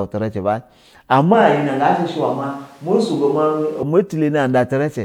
triji ba am iyi na a she ma sugo mau mimi nu da trathi